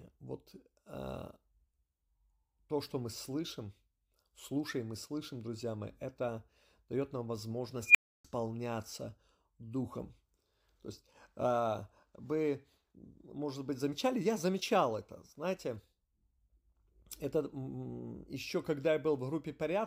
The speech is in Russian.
вот а, то, что мы слышим, слушаем и слышим, друзья мои, это дает нам возможность исполняться духом. То есть а, вы, может быть, замечали, я замечал это, знаете, это еще когда я был в группе порядка,